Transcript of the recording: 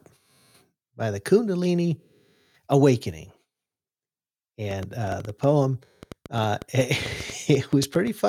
by the Kundalini awakening. And uh, the poem, uh, it, it was pretty